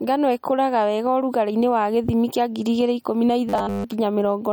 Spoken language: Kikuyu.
ngano ĩkũraga wega ũrugarĩinĩ wa gĩthimi kĩa gigirii ikũmi na ithano ngiya mĩrongo